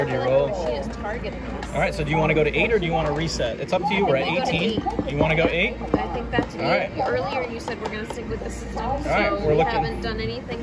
dirty roll. All right, so do you want to go to eight or do you want to reset? It's up to you. We're at 18. you want to go eight? I think that's All right. Earlier you said we're going to stick with the system, so we're we looking. haven't done anything